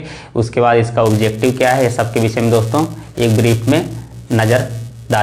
उसके बाद इसका ऑब्जेक्टिव क्या है ये सब के विषय में दोस्तों एक ब्रीफ में नज़र